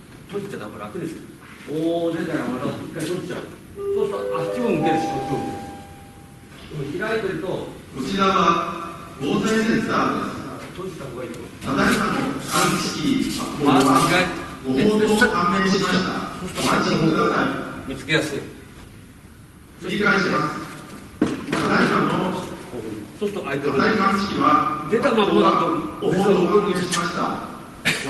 閉じてた方が楽ですよおお出たらまた一回閉じちゃうそうするとあっちも向けるしこっちも開いてるとこちらは防災センターです閉じた方がいいとただいまの暗記発砲はご報道を判明しましたお待ちください見つけやすい繰り返しますそうすると相手の出たままだと別の方向に行っちゃう